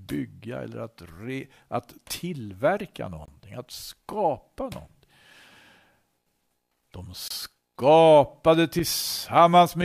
bygga eller att, re, att tillverka någonting, att skapa någonting. De skapade tillsammans